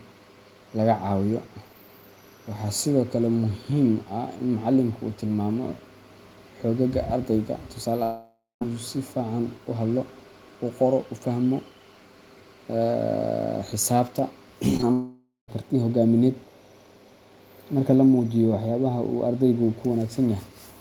laga caawiyo. Waxaa sidoo kale muhiim ah in macalinku tilmaamo xoogagga ardayga – tusaale uu si fiican u hadlo, u qoro, u fahmo xisaabta karti hoggaamineed. Marka la muujiyo waxyaabaha uu ardaygu ku wanaagsan yahay,